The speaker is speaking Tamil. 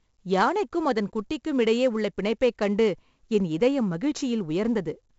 யானைக்கும் அதன் குட்டிக்கும் இடையே உள்ள பிணைப்பைக் கண்டு என் இதயம் மகிழ்ச்சியில் உயர்ந்தது.